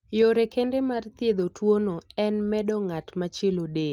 Yore kende mar thiedho tuwono en medo ng'at machielo del.